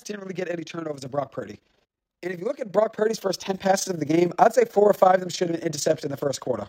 didn't really get any turnovers of Brock Purdy. And if you look at Brock Purdy's first 10 passes of the game, I'd say four or five of them should have been intercepted in the first quarter.